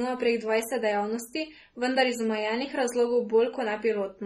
prek dvajset dejavnosti, vendar iz omenjenih razlogov bolj ko ne pilotno.